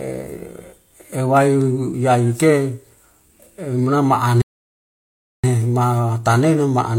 ewai yayuke emnama ane ma atenuma